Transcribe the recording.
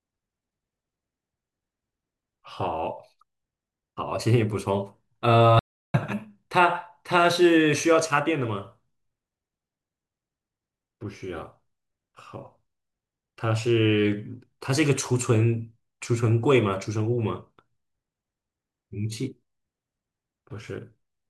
好，好，谢谢你补充。呃，它它是需要插电的吗？不需要。好，它是它是一个储存储存柜吗？储存物吗？容器不是